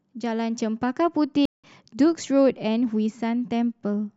Jalan Chempaka Puteh Duke's Road and Hwee San Temple